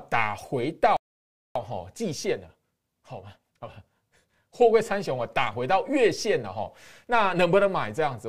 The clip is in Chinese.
打回到哈季线了，好吗？好吧，货柜三雄啊，打回到月线了哈，那能不能买这样子？